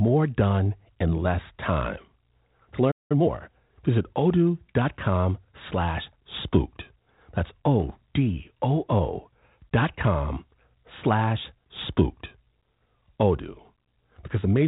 more done in less time. To learn more, visit odoo.com slash spooked. That's O-D-O-O dot com slash spooked. Odoo, because amazing